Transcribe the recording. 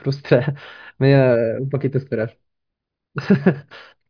frustra, me da un poquito esperar.